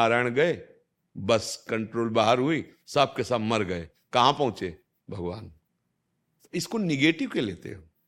गए बस कंट्रोल बाहर हुई सब के सब मर गए कहां पहुंचे भगवान इसको निगेटिव के लेते हो